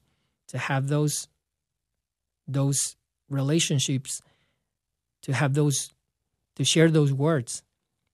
to have those those relationships, to have those to share those words,